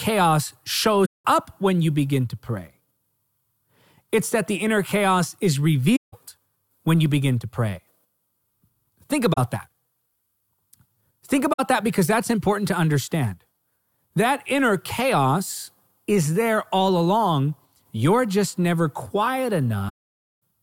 chaos shows up when you begin to pray, it's that the inner chaos is revealed when you begin to pray. Think about that. Think about that because that's important to understand. That inner chaos is there all along. You're just never quiet enough